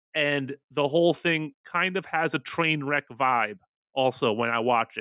And the whole thing kind of has a train wreck vibe also when I watch